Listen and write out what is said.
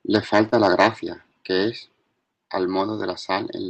les falta la gracia, que es al modo de la sal en